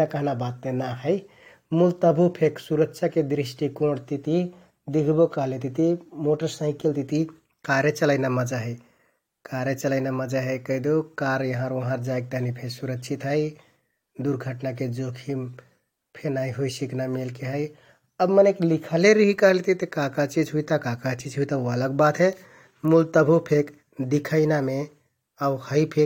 कहना बात ते ना है मुल तभुफेक सुरक्षाके दृष्‍टिकोणतिति दिख्बो कहलेतिति, मोटरसँइकिल तिति कारे चलैना मजा है । कारे चलैना मजा है कहिदेउ कार, यहँर उहँर जाइक तहनि फे सुरक्षित है । दुर्घट्नाके जोखिम फे नाइ होइ सिकना मेलके है । अब मनैंक लिखले रिहि कहलेतिति का का चिझ हुइता, का का चिझ हुइता, उ अलग बात हे मुल तभुफेक दिखैनामे आउ है